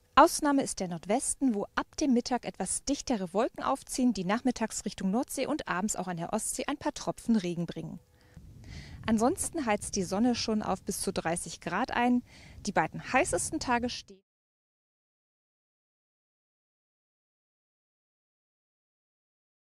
Ausnahme ist der Nordwesten, wo ab dem Mittag etwas dichtere Wolken aufziehen, die nachmittags Richtung Nordsee und abends auch an der Ostsee ein paar Tropfen Regen bringen. Ansonsten heizt die Sonne schon auf bis zu 30 Grad ein. Die beiden heißesten Tage stehen aber noch bevor. Denn auf der Vorderseite von diesem Tief gelangt ab Mittwoch ein Schwall